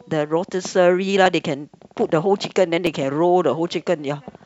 the rotisserie lah they can put the whole chicken then they can roll the whole chicken ya